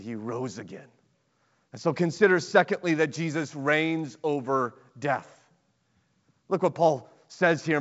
He rose again. And so consider, secondly, that Jesus reigns over death. Look what Paul says here in